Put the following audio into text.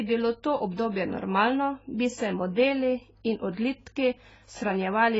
bilo to obdobje normalno, bi se modeli in odlitki shranjevali